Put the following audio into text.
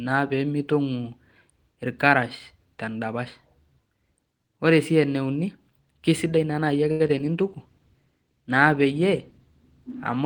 pee mitongu irkarash tendapash ,ore sii ene uni eisidai naaji ake tenintuku naa peyie amu